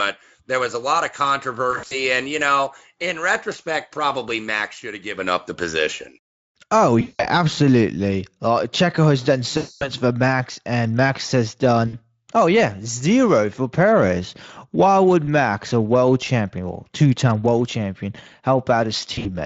But there was a lot of controversy. And, you know, in retrospect, probably Max should have given up the position. Oh absolutely. Like Checo has done so much for Max, and Max has done oh yeah zero for Perez. Why would Max, a world champion or two-time world champion, help out his teammate?